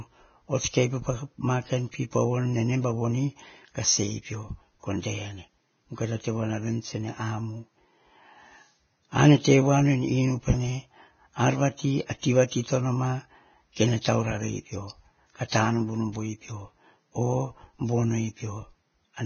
hot kai pio, pa ma kain pipao nene, nemba voni, ka sei pio. Ko de ene, ke ta tevoa tsene amu, ar nene te voa nu em inu pene. Ar vati, tivati tsa noma, kene tauravi pio, ka ta nubunubui pio, o bon ei pio. Ar